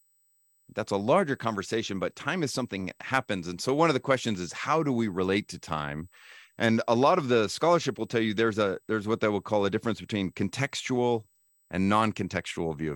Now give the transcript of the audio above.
that's a larger conversation, but time is something happens. And so one of the questions is how do we relate to time? And a lot of the scholarship will tell you there's a, there's what they will call a difference between contextual and non-contextual view